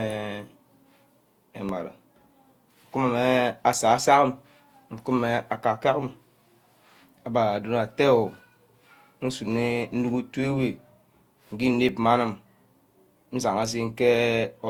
meh emara, nku meh asa-sam, nkumeh aka-kamun, abba adorne atte oh nsuneh inuck etu wew igi inep mma anim, nsagha zen ke